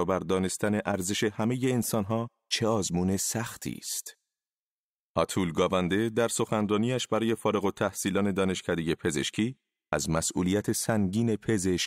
دانستن ارزش همه انسانها چه آزمون سختی است. آتول گاونده در سخنرانیش برای فارغ و تحصیلان دانشکده پزشکی از مسئولیت سنگین پزشک